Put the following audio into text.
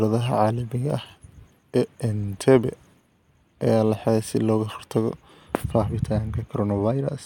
dayuuradaha caalamiga ah ee Entebbe ayaa la xidhay si looga hortago faafitaanka coronavirus.